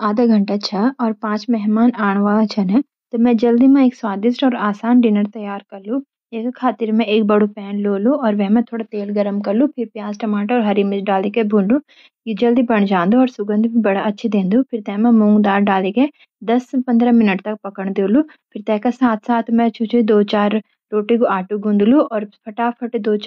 आधा घंटा छ और पांच मेहमान आऊंन वाला छन त मैं जल्दी म स्वादिश्ट और आसान डिनर तैयार कल्लू। ये का खातिर मैं एक पैन ले लू वे म थोड़ा तेल गर्म क्लू फिर प्याज, टमाटर अर हरि मिर्च डाली के थोड़ा भून लू यू जल्दी बनी जांदू और सुगंध भी बड़ी अच्छी दे दु फिर ते म मूंग दाल डाली के दस पंद्रह मिनट तक पकन देलू, फिर ते का साथ साथ मैं दो चार रोटी कु आटा गूंथ लू और फटाफट दो